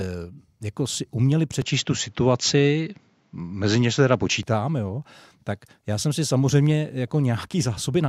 jako si uměli přečíst tu situaci, mezi ně se teda počítám, jo, tak já jsem si samozřejmě jako nějaký zásoby